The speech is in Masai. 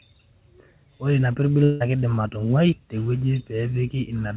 ore ena pirbil na kindimi atunguai teweuji pepiki ina